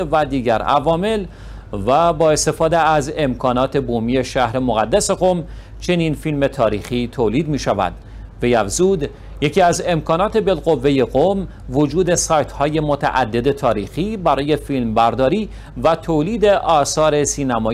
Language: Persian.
و دیگر عوامل و با استفاده از امکانات بومی شهر مقدس قم چنین فیلم تاریخی تولید می شود. وی یکی از امکانات بالقوه قوم وجود سایت های متعدد تاریخی برای فیلمبرداری و تولید آثار سینمایی